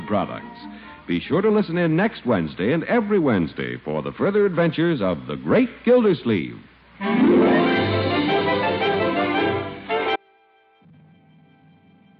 products. Be sure to listen in next Wednesday and every Wednesday for the further adventures of the Great Gildersleeve.